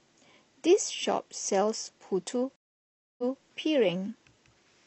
this shop sells Putu Piring